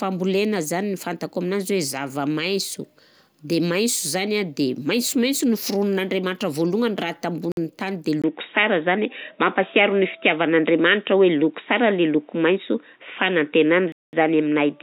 fambolena zany ny fantako aminazy zany zava-mainso, de mainso zany a de mainsomainso ny noforonin'Andriamanitra vôlohan'ny raha tambonin'ny tany de loko sara zany e, mampasiaro ny fitiavan'Andriamanitra hoe loko sara le loko mainso, fanantenana zany aminay